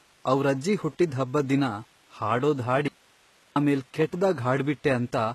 ಅವ್ರಜ್ಜಿ ಹುಟ್ಟಿದ್ ಹಬ್ಬದ್ ದಿನ ಹಾಡೋದ್ ಹಾಡಿ ಆಮೇಲ್ ಕೆಟ್ದಾಗ್ ಹಾಡ್ಬಿಟ್ಟೆ ಅಂತ